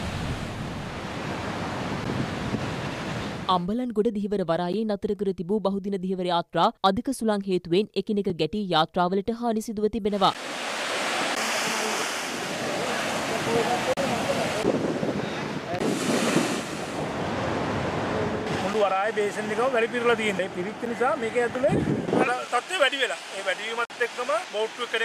අම්බලන්ගොඩ දිහිවර වරායේ නතර කර තිබූ බහුදින දිහිවර යාත්‍රා අධික සුළං හේතුවෙන් එකිනෙක ගැටී යාත්‍රාවලට හානි සිදුව තිබෙනවා. වරාය බේෂන් එකම වැලි පිරලා තියෙනවා. පිරිච්ච නිසා මේක ඇතුලේ අර තත්ත්වය වැඩි වෙලා. ඒ වැඩි වීමත් එක්කම බෝට්ටු එකට